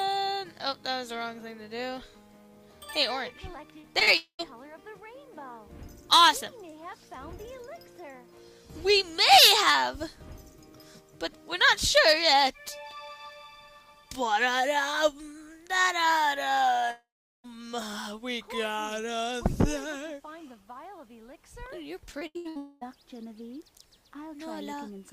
Oh, that was the wrong thing to do. Hey, orange. There you Awesome. We may have found the elixir. We may have, but we're not sure yet. We got a Find the vial of elixir. Ooh, you're pretty. No luck, Genevieve. I'll try no looking in